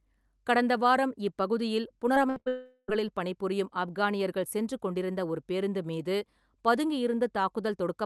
கடந்த வாரம் இப்பகுதியில் புனரமைப்புத் திட்டங்களில் பணிபுரியும் ஆப்கானியர்கள் சென்று கொண்டிருந்த ஒரு பேருந்து மீது பதுங்கியிருந்து தாக்குதல்